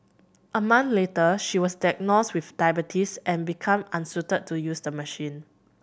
a month later she was diagnosed with diabetes and become unsuited to use the machine